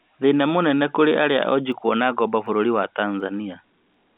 Thĩna mũnene kũrĩ arĩa onju kwona ngombo bũrũri wa Tanzania